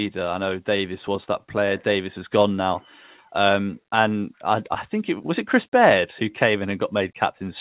leader. I know Davis was that player. Davis is gone now. Um, and I, I, think it was it Chris Baird who came in and got made captain